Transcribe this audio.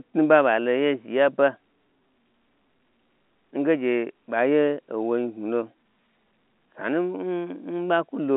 tnuɓa ɓalo yezhiyi aɓa nge gye ɓaye owonyi gnwulo sanu n ɓa kwulo